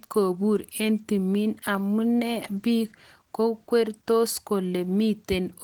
kopur en timin, amune agn pik kwarangetos kole miten